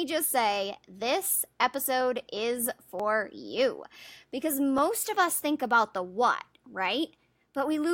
just say this episode is for you. Because most of us think about the what, right? But we lose